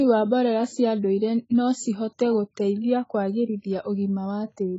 wa mborera cia ndũire no cihote gũteithia kũagĩrithia ũgima wa tĩri.